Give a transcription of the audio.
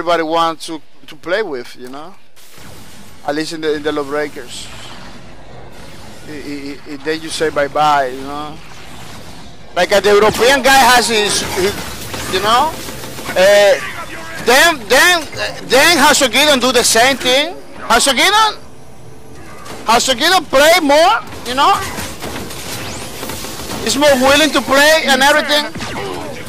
everybody wants to to play with, you know. At least in the in the Lawbreakers. then you say bye bye, you know. Like uh, the European guy has his, his you know. Uh, then, then, then Hasogidon do the same thing. Hasogidon, Hasogidon play more, you know? He's more willing to play and everything.